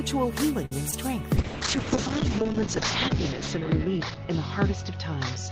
healing and strength to provide moments of happiness and relief in the hardest of times,